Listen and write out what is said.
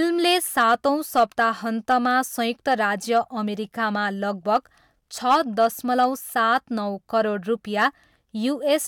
फिल्मले सातौँ सप्ताहन्तमा संयुक्त राज्य अमेरिकामा लगभग छ दशमलव सात नौ करोड रुपियाँ, युएस